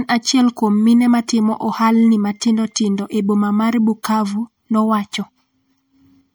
achiel kuom mine matimo ohalni matindo tindo e boma mar Bukavu nowacho